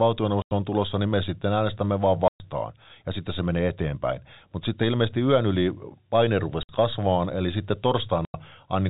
valtioneuvostoon tulossa, niin me sitten äänestämme vaan vastaan, ja sitten se menee eteenpäin. Mutta sitten ilmeisesti yön yli paine ruvesi kasvaan, eli sitten torstaina Annika